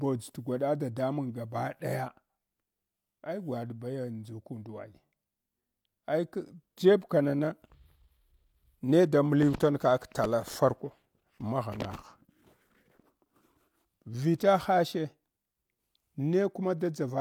bodz’ t’ gwaɗa dadamang gabadaya ai gwaɗa baya ndzukundu wa ai, aik jeb kana na ne da mliutan kak tala farko maghangagh vita hashe, ne kuma da dʒavati